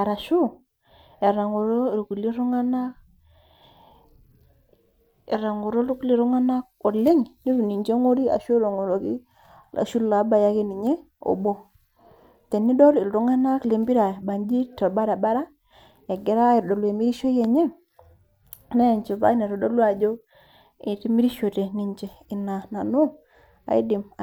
arashu, etang'oro irkulie tung'anak etang'oro irkulie tung'anak oleng, nitu ninche eng'ori ashu etang'oroki arashu lobaya ake ninye obo. Tenidol iltung'anak lempira ebanji torbaribara, egira aitodolu emirishoi enye, nenchipai naitodolu ajo etimirishote ninche. Ina nanu, aidim